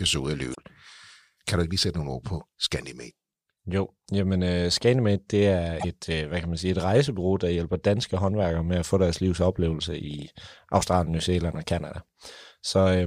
episode af Løvens kan du ikke lige sætte nogle ord på Scandimate? Jo, jamen uh, øh, Scandimate, det er et, uh, hvad kan man sige, et rejsebureau, der hjælper danske håndværkere med at få deres livs oplevelse i Australien, New Zealand og Canada. Så